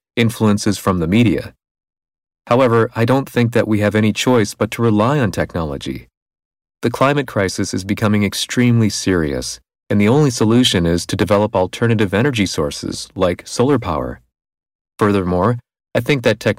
influences from the media. However, I don't think that we have any choice but to rely on technology. The climate crisis is becoming extremely serious, and the only solution is to develop alternative energy sources like solar power. Furthermore, I think that